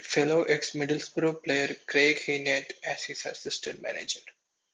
fellow ex-Middlesbrough player Craig Hignett as his assistant manager.